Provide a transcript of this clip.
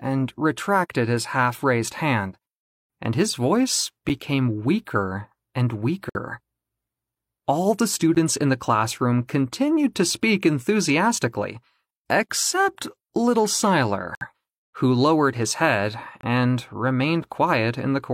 and retracted his half raised hand, and his voice became weaker and weaker. All the students in the classroom continued to speak enthusiastically, except Little Cyler, who lowered his head and remained quiet in the